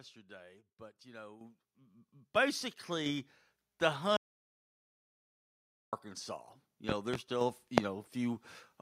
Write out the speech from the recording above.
yesterday, but, you know, basically the hunting Arkansas, you know, there's still, you know, a few,